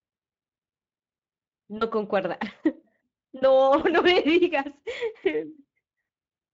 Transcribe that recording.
No concuerda. No, no me digas.